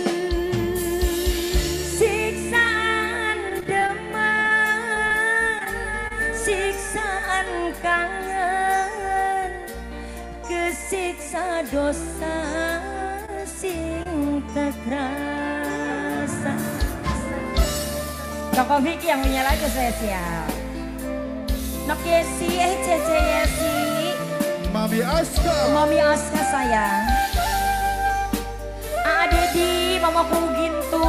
Siksaan demam, siksaan kangen, kesiksa dosa sing terasa. Toko Vicky yang menyala aja spesial. Yesi, eh ya, Mami Aska. Mami Aska sayang. Aa ah, Dedi, Mama gintung,